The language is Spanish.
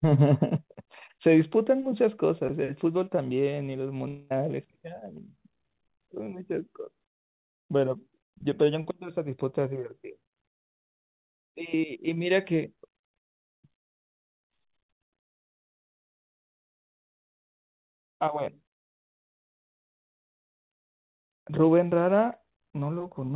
Se disputan muchas cosas, el fútbol también y los mundiales. ay, son muchas cosas. Bueno, yo, pero yo encuentro estas disputas divertidas. Y, y mira que, ah, bueno, Rubén Rara, no lo